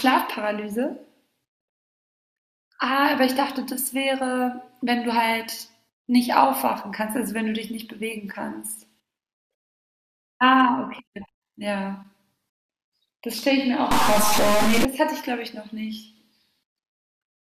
Schlafparalyse? Ah, aber ich dachte, das wäre, wenn du halt nicht aufwachen kannst, also wenn du dich nicht bewegen kannst. Ah, okay. Ja, das stelle ich mir auch krass vor. Nee, das hatte ich, glaube ich, noch nicht.